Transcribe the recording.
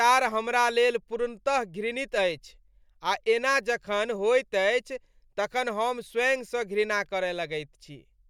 विचार हमरा लेल पूर्णतः घृणित अछि आ एना जखन होइत अछि तखन हम स्वयंसँ घृणा करय लगैत छी।